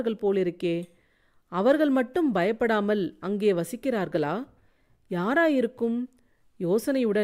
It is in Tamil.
போலிருக்கே அவர்கள் மட்டும் பயப்படாமல் அங்கே வசிக்கிறார்களா யாராயிருக்கும் யோசனையுடன்